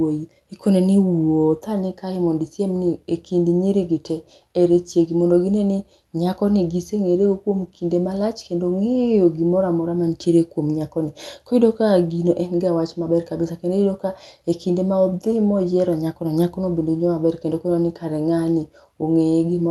wuoyi ni wuothane ekind nyirigi tee, ere chiegi. Mondo gine ni nyakoni gise ng'ere go ekinde malach kendo ong'eyo gimoro amora mantiere kuom nyakoni. Koro iyudoga ka gino en wach maber kabisa. Iyudo ka kinde modhi moyiero nyakono, nyakono bende winjo maber no kara ng'ani ong'eye gimoro